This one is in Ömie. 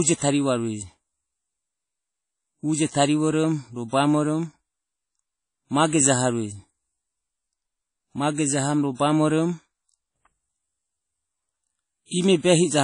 uje tarivoromo ro bamoromo mage jahoromo ro bamoromo ime behi